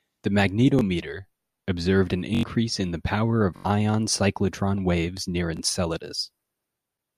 The magnetometer observed an increase in the power of ion cyclotron waves near Enceladus.